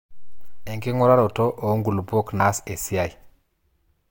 enking'uraroto oo nkulupuok naas esiai.